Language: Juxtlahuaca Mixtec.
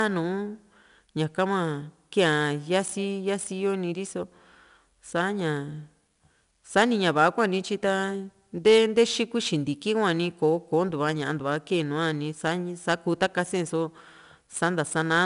nu ñaka hua kee a yasi yasi yoni riso sa´ña sani ña va´a hua nityi ta nte ntexikui xintiki huani ko kontua ña´ntua kee nuani sa sa kuu ta kase só santa sanantua